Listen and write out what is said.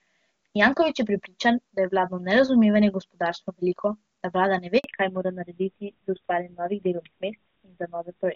Janković je prepričan, da je vladno nerazumevanje gospodarstva veliko, da vlada ne kaj mora narediti za ustvarjanje novih delovnih mest in za nove